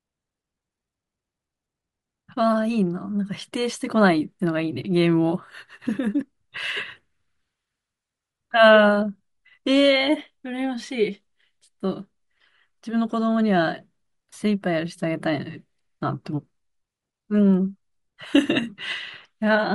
ああ、いいな。なんか否定してこないってのがいいね、ゲームを。ああ、ええー、羨ましい。ちょっと、自分の子供には精一杯やらせてあげたいなって思う。うん。いや